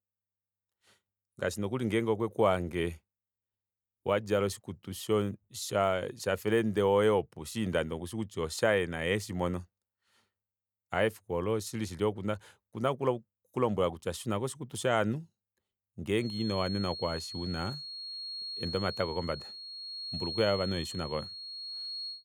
shaashi nokuli ngenge okwekuhange wadjala oshikutu sha friend woye wopoushiinda ndee okushi kutya oshaye naye heshimono aaye efiku oolo okuna okukulombwela kutya shunako oshikutu shovanhu ngenge ino wanenwa kwaasho una enda omatako kombada ombulukweva yovanhu oyo ishunako oyo